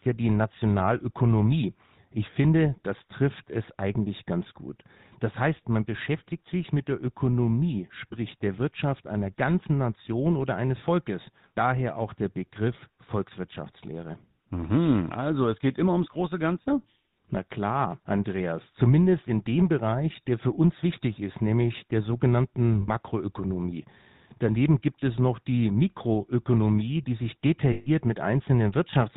ja die Nationalökonomie. Ich finde, das trifft es eigentlich ganz gut. Das heißt, man beschäftigt sich mit der Ökonomie, sprich der Wirtschaft einer ganzen Nation oder eines Volkes. Daher auch der Begriff Volkswirtschaftslehre. Mhm, also, es geht immer ums große Ganze? Na klar, Andreas, zumindest in dem Bereich, der für uns wichtig ist, nämlich der sogenannten Makroökonomie. Daneben gibt es noch die Mikroökonomie, die sich detailliert mit einzelnen